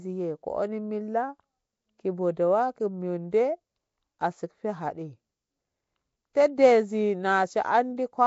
ye ko enin milla ki bo dawaki monde a se fe haɗe na dezi andi